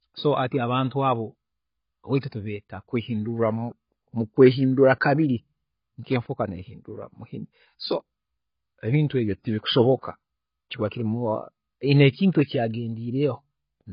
so hati abantu abo oweitu tubeeta okwehindurraamu, okwehindura kabiri nk'enfuka nk'enfuka neyehinduurra mumuhini. So ebintu ebi tibikusoboka nikiba kirumu haine ekintu eki agendiireho,